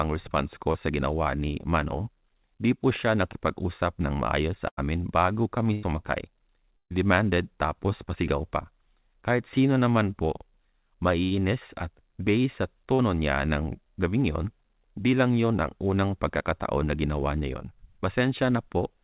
ang response ko sa ginawa ni Mano. Di po siya nakipag-usap ng maayos sa amin bago kami sumakay. He demanded tapos pasigaw pa. Kahit sino naman po, maiinis at base sa tono niya ng gabing yon, di lang yon ang unang pagkakataon na ginawa niya yon. Pasensya na po